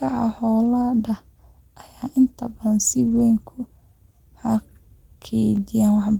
Barakaca colaadaha ayaa inta badan si weyn u hakiya